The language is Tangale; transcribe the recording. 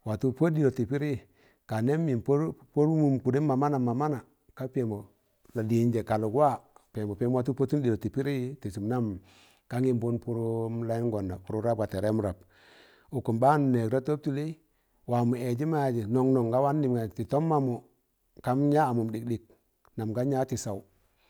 watọ pụd ɗịlo tị pịrị, ka nẹm mịn pọr- pọr mụm kụdẹm mọ mana ka pẹmọ lalịnn jẹ kalụk wa pẹmọ pẹm watụ pọtom ɗịlọ tị pịrị pụrụm layụngọn ma purụ rap ga tẹrem rap ụkụm baan nnẹg ta tọb tụlaị wamọ ẹẹjịm mọ yajị nọn nọn nga wannị tịtọm mamụ kan yamụn ɗikɗịk nam gan ya tị saụ